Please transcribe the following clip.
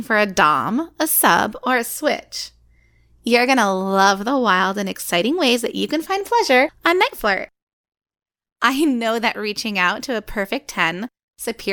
for a Dom, a sub, or a switch, you're gonna love the wild and exciting ways that you can find pleasure on Nite Flirt. I know that reaching out to a perfect 10 superior,